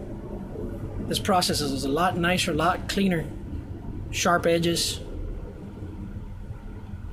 This process is a lot nicer, a lot cleaner. Sharp edges.